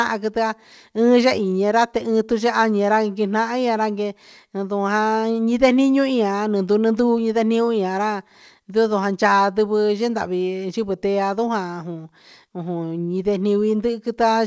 ñakudia ñudein ñerate ñuchedean ñeranki nai ñeranki nduan nine niño'o ndian ña'a ñonduño nduññe ndenio ñara'a ndudun cha'a chun chedavii xhivotea ndon ndajón ujun niñediue ndukuda